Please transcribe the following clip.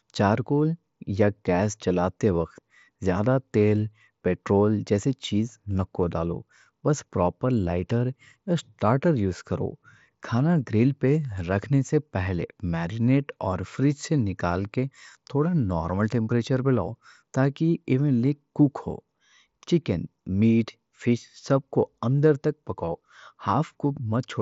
چارکول یا گیس جلاتے وقت زیادہ تیل پیٹرول جیسے چیز نکو ڈالو، بس پراپر لائٹر یا سٹارٹر یوز کرو۔ کھانا گرل پہ رکھنے سے پہلے مارینیٹ، اور فریج سے نکال کے تھوڑا نارمل ٹیمپریچر پہ لاؤ تاکہ ایونلی کُک ہو۔ چکن، میٹ، فِش سب کو اندر تک پکاؤ، ہاف کُک مت